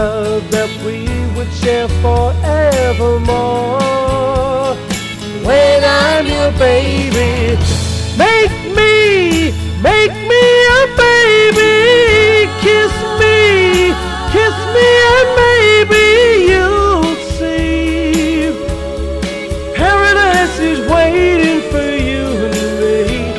love that we would share forevermore. When I'm your baby, make me.